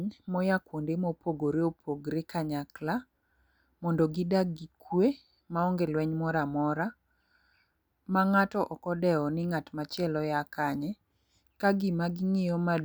moya kuonde mopogre opogre kanyakla mondo gidag gikwe ma onge lweny moramora ma ng'ato okodewo ni ng'at machielo ya kanye, ka gima ging'iyo